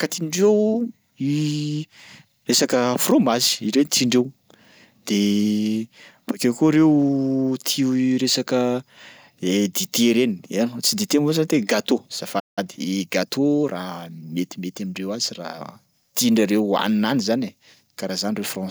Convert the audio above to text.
tiandreo resaka frômazy ireo tiandreo de bakeo koa reo tia resaka dite reny, ya tsy dite moa sa thé.. gâteau zafady. Gâteau raha metimety amindreo any sy raha tiandrareo hohanina any zany e, karaha zany reo français